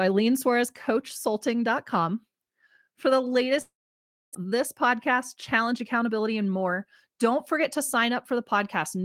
Eileen Suarez, coachsulting.com. For the latest this podcast, challenge accountability, and more, don't forget to sign up for the podcast